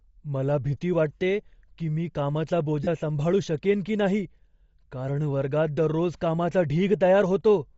मला भीती वाटते की मी कामाचा बोजा सांभाळू शकेन की नाही, कारण वर्गात दररोज कामाचा ढीग तयार होतो.